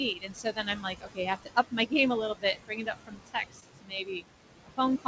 need? And so then I'm like, okay, I have to up my game a little bit, bring it up from text to maybe a phone